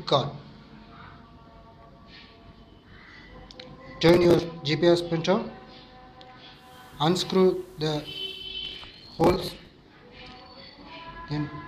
card. Turn your GPRS printer. Unscrew the holes. Then